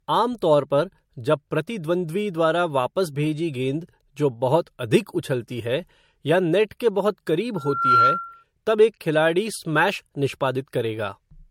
आमतौर पर जब प्रतिद्वंद्वी द्वारा वापस भेजी गेंद जो बहुत अधिक उछलती है या नेट के बहुत करीब होती है तब एक खिलाड़ी स्मैश निष्पादित करेगा।